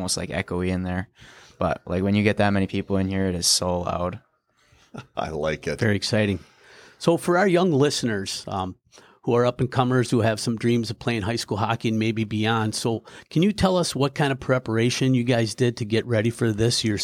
almost like echoey in there. But like when you get that many people in here, it is so loud. I like it. Very exciting. So, for our young listeners um, who are up and comers who have some dreams of playing high school hockey and maybe beyond, so can you tell us what kind of preparation you guys did to get ready for this your